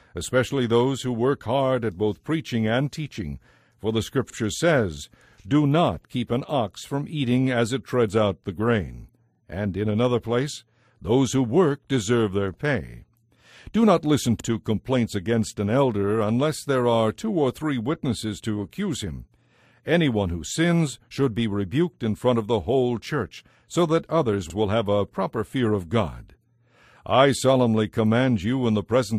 especially those who work hard at both preaching and teaching. For the Scripture says, Do not keep an ox from eating as it treads out the grain. And in another place, Those who work deserve their pay. Do not listen to complaints against an elder unless there are two or three witnesses to accuse him. Anyone who sins should be rebuked in front of the whole church, so that others will have a proper fear of God. I solemnly command you in the presence